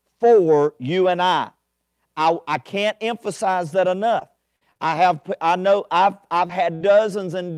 for you and I. I, I can't emphasize that enough. I have I know I've I've had dozens and